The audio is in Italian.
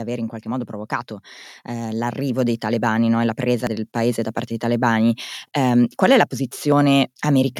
aver in qualche modo provocato eh, l'arrivo dei talebani no? e la presa del paese da parte dei talebani, eh, qual è la posizione